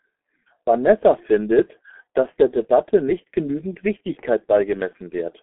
Vanessa findet, dass der Debatte nicht genügend Wichtigkeit beigemessen wird.